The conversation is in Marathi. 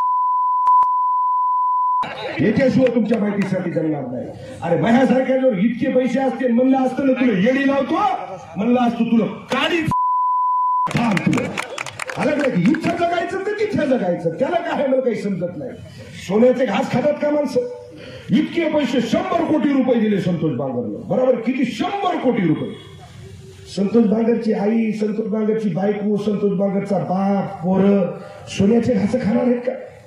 याच्याशिवाय तुमच्या माहितीसाठी जमणार नाही अरे माझ्यासारख्या जर इतके पैसे असते म्हणलं असतं ना तुला येडी लावतो म्हणलं असतो तुला काळी थांब तुला आलं इथं जगायचं तर तिथं जगायचं त्याला काय लोकं काही समजत नाही सोन्याचे घास खातात का माणसं इतके पैसे शंभर कोटी रुपये दिले संतोष बांगरला बरोबर किती शंभर कोटी रुपये संतोष बांगरची आई संतोष बांगरची बायको संतोष बांगरचा बाप पोर सोन्याचे घास खाणार आहेत का